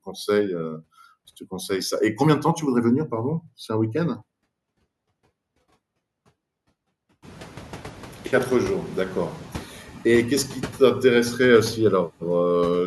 conseille, euh, je te conseille ça. Et combien de temps tu voudrais venir, pardon? C'est un week-end? Quatre jours, d'accord. Et qu'est-ce qui t'intéresserait aussi Alors, euh,